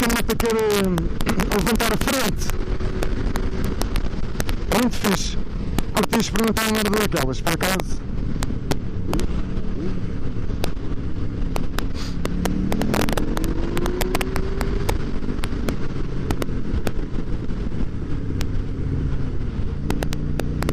que hum, a moto quer levantar a frente. Muito fixe. Curti experimentar uma merda daquelas, por acaso.